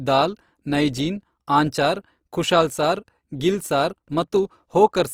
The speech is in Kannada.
ದಾಲ್, ನೈಜೀನ್, ಆಂಚಾರ್, ಖುಶಾಲ್ ಸಾರ್, ಗಿಲ್ ಸಾರ್ ಮತ್ತು ಹೋಕರ್ಸರ್